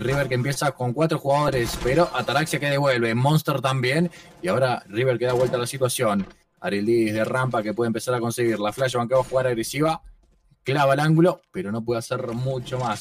River que empieza con cuatro jugadores, pero Ataraxia que devuelve, Monster también. Y ahora River que da vuelta a la situación. Arildis de rampa que puede empezar a conseguir la flash, que va a jugar agresiva, clava el ángulo, pero no puede hacer mucho más.